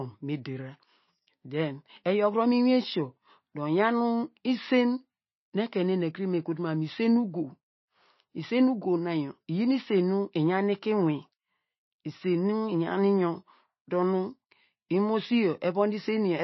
me dera, den eyor kuro mu esi dor eyan isen nu ekein neni ekuru me kotu man mu isen ugo na yor iyin isen nu iyan iki inwin, isen nu iyan nyor dor nu imosi yor evon de isen yor